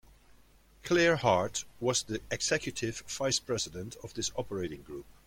Clare Hart was the executive vice president of this operating group.